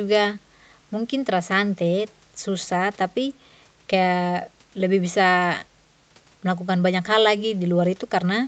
juga mungkin tra sante susah tapi kaya lebih bisa melakukan banyak hal lagi di luar itu karna